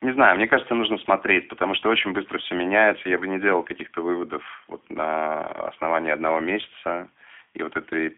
Не знаю, мне кажется, нужно смотреть, потому что очень быстро все меняется. Я бы не делал каких-то выводов вот на основании одного месяца и вот этой